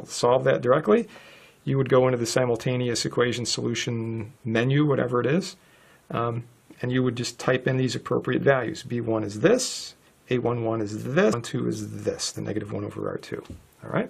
it'll solve that directly, you would go into the simultaneous equation solution menu, whatever it is, um, and you would just type in these appropriate values. B1 is this, A11 is this, A12 is this, the negative 1 over R2, all right?